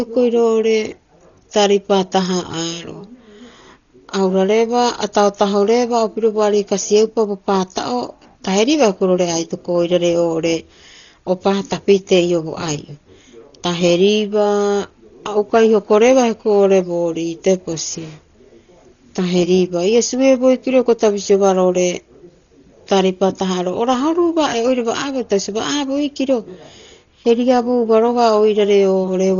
hioko'i roo'ore taarei paata- haa'aaro. A hurarebaa, a tahotahorabaa opirobu aarei kasiepapa bo paata'oo. Ta heribaa hioko'i roo'ore aitoko oirare oo'ore, o paata pitee ii'oo bo ai'o. Ta heribaa, a ukai hokorebaa hioko'i oo'ore boorii teposi. Ta heribaa, ai asu'ee boikiro hioko'i. Hioko'i ta bisiobaa roo'ore taarei paata- haa'aaro, o rahoruu baa'e, oiraba abau. Ta bisiobaa, aa boikiro, heriabouba roga'a oirare oo'ore